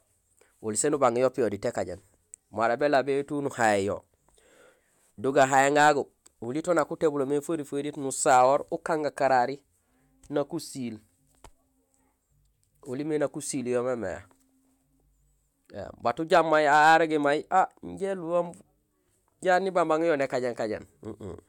oli sén ubang yo piyo déét ékajéén mara bélabéén yo tout nuhayéén yo do gahayéén gagu, oli to nak utébulo mé feri feriit nusahoor ukan gakarari nak usiil. Oli mé nak usiil yo mémé. Ēém bat ujaam hahé arégi may ha injé éluwoom jaat nibanbang yo nékajéén kajéén.